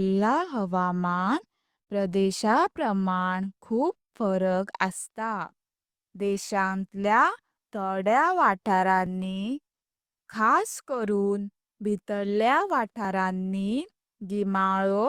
हावामान प्रदेशा प्रमाण खूप फरक आस्ता। देशांतल्या थोड्या वाठारानी खास करून भितरल्या वाठारानी गीमाळो